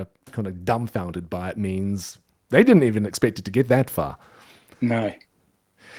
kind of dumbfounded by it means they didn't even expect it to get that far. No.